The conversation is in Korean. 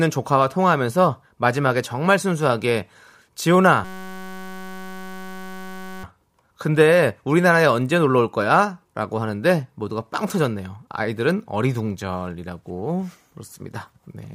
있는 조카와 통화하면서 마지막에 정말 순수하게 지훈아 근데 우리나라에 언제 놀러 올 거야? 라고 하는데 모두가 빵 터졌네요. 아이들은 어리둥절이라고 그렇습니다. 네.